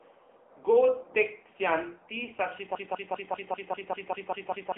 Goh Teck Sian T Sasitharan